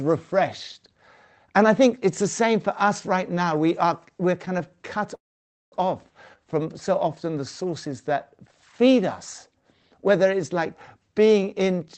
refreshed. And I think it's the same for us right now. We are, we're kind of cut off from so often the sources that feed us, whether it's like being, in,